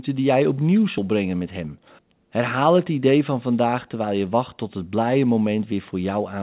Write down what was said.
die jij opnieuw zult doorbrengen met Hem. Herhaal het idee van vandaag terwijl je wacht tot het blije moment weer voor jou